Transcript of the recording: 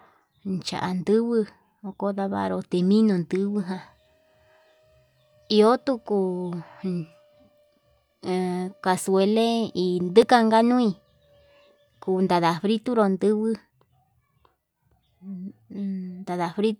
cha'a nduguu ondavaru timinun tunguján iho tuku en casuele iindukanka nui, kundada fritunru nduguu un un nada fritoro